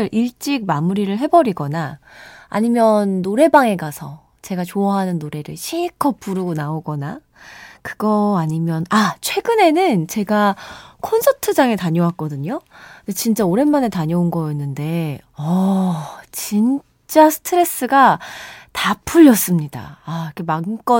일찍 마무리를 해버리거나 아니면 노래방에 가서 제가 좋아하는 노래를 실컷 부르고 나오거나 그거 아니면 아 최근에는 제가 콘서트장에 다녀왔거든요. 근데 진짜 오랜만에 다녀온 거였는데 어 진짜 스트레스가 다 풀렸습니다. 아, 이렇게 마음껏